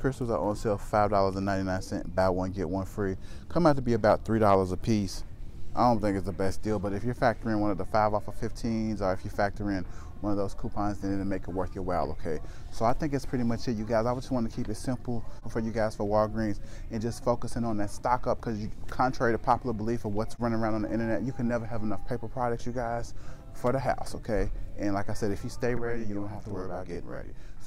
crystals are on sale five dollars and ninety nine cent. Buy one get one free. Come out to be about three dollars a piece. I don't think it's the best deal, but if you factor in one of the five off of 15s or if you factor in one of those coupons, then it'll make it worth your while, okay? So I think it's pretty much it, you guys. I just want to keep it simple for you guys for Walgreens and just focusing on that stock up because contrary to popular belief of what's running around on the internet, you can never have enough paper products, you guys, for the house, okay? And like I said, if you stay ready, you don't have to worry about getting ready. So